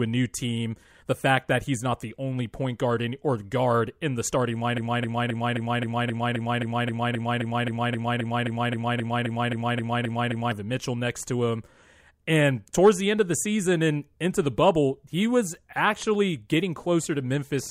a new team. The fact that he's not the only point guard in, or guard in the starting lineup Donovan Mitchell next to him. And towards the end of the season and into the bubble, he was actually getting closer to Memphis,